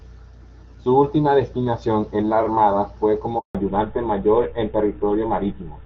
Su última destinación en la Armada fue como ayudante mayor del territorio marítimo.